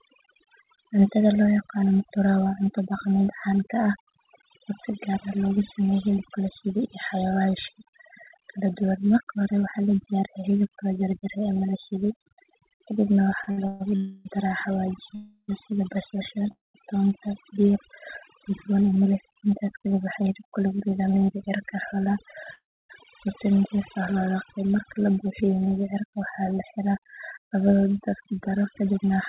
Cuntada loo yaqaan mutura waa cunno dhaqameed caan ka ah oo si gaar ah loogu sameeyo hilibka la shiido iyo xawaashyo kala duwan. Marka hore waxaa la diyaariyaa hilibka la jarjaray ama la shiiday, kadibna waxaa lagu daraa xawaashyo sida basasha, toonta, dhir udgoon iyo milix. Intaas kadib waxaa hilibkii lagu ridaa mindhicirka xoolaha oo si nadiif ah loo dhaqay. Marka la buuxiyo mindhicirka, waxaa la xiraa labada daraf kadibna